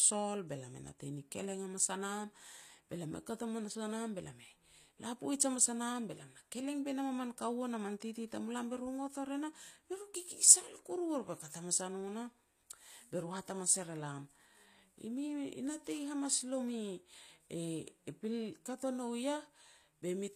solsol be lam e natei ni keleng hamas a nam, be lam e kat hamas a nam be lam e la poaj hamas a nam, keleng boi nam a min kaua na min titi tamulam, be ru ngot or e nah be ru kikisal kurur. Be kat hamas a no nah, be ru hat hamas er elam, "E mi e natei hamas lomi, e pil kat ua nou i yah, be mi